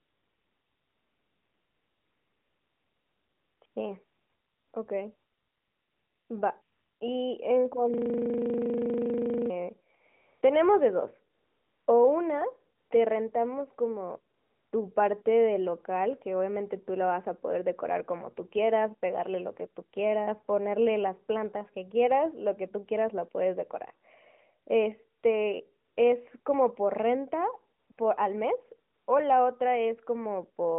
sí, ok. Va. Y en cuanto eh, Tenemos de dos. O una, te rentamos como tu parte del local, que obviamente tú lo vas a poder decorar como tú quieras, pegarle lo que tú quieras, ponerle las plantas que quieras, lo que tú quieras lo puedes decorar. Este es como por renta por al mes, o la otra es como